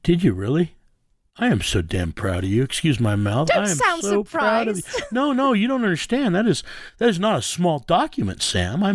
Did you really? I am so damn proud of you. Excuse my mouth. Don't I am sound so surprised. proud of you. No, no, you don't understand. That is that is not a small document, Sam. I'm